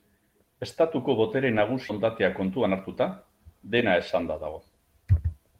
Estatuko botere nagusien borondatea kontuan hartuta, dena esanda dago.